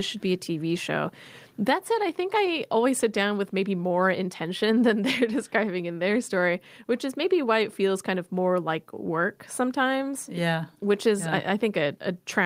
should be a TV show. That said, I think I always sit down with maybe more intention than they're describing in their story, which is maybe why it feels kind of more like work sometimes. Yeah. Which is, yeah. I, I, think, a, a trap